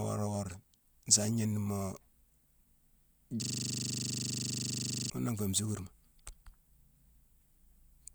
wora wora, nsaa gnénnimoo ghuna nfé nsukurma.